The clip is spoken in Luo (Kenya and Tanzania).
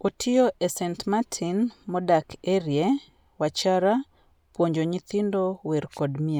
Otiyo e St. Martin, modak Erie, Wachara, puonjo nyithindo wer kod miel.